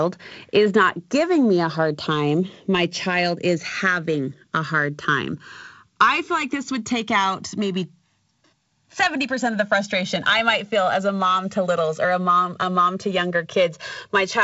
is not giving me a hard time, my child is having a hard time. I feel like this would take out maybe 70% of the frustration I might feel as a mom to littles or a mom a mom to younger kids. My child